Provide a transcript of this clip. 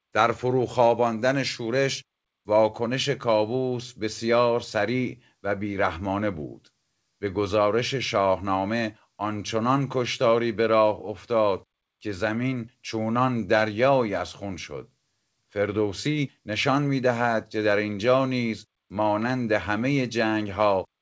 در فروخواباندن شورش واکنش کابوس بسیار سریع و بیرحمانه بود به گزارش شاهنامه آنچنان کشتاری به راه افتاد که زمین چونان دریایی از خون شد فردوسی نشان می دهد که در اینجا نیز مانند همه جنگ ها